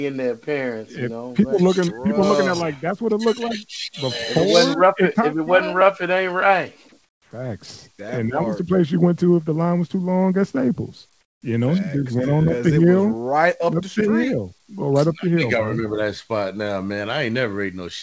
in their parents. You if know, people like, looking, people looking at like that's what it looked like before. If it wasn't rough, it, if it wasn't rough, it ain't right. Facts. That and that was the place you went to if the line was too long at Staples. You know, Facts, just went on up the hill, right up, up the, street. the hill, go right up the hill. I think I remember that spot now, man. I ain't never ate no shit